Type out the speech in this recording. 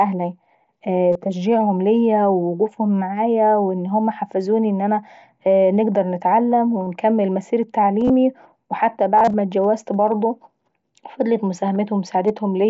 اهلاي. تشجيعهم ليا ووقوفهم معاية وان هما حفزوني ان انا نقدر نتعلم ونكل مسيرة تعليمي حتى بعد ما اتجوزت برضه فضلت مساعدتهم ومساهمتهم